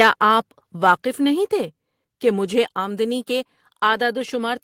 کیا آپ واقف نہیں تھے کہ مجھے آمدنی کے اعداد و شمار